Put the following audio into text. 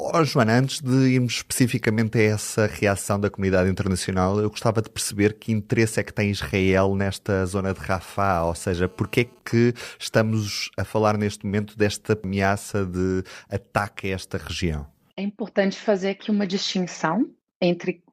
oh, Joana, antes de irmos especificamente a essa reação da comunidade internacional, eu gostava de perceber que interesse é que tem Israel nesta zona de Rafah, ou seja, porque é que estamos a falar neste momento desta ameaça de ataque a esta região? É importante fazer aqui uma distinção entre